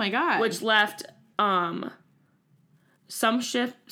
my god. Which left um some ships